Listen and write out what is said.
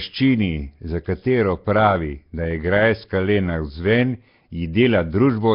graščini, za katero pravi, da je grajska le navzven, ji dela družbo